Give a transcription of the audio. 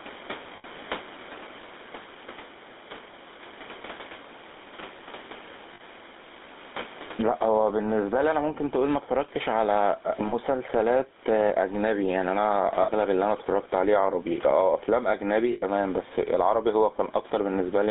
لا هو بالنسبة لي أنا ممكن تقول ما اتفرجتش على مسلسلات آه، أجنبي يعني أنا أغلب اللي أنا اتفرجت عليه عربي أه أفلام أجنبي تمام بس العربي هو كان أكتر بالنسبة لي